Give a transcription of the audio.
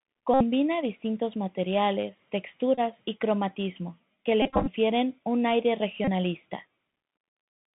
Combina distintos materiales, texturas y cromatismo, que le confieren un aire regionalista.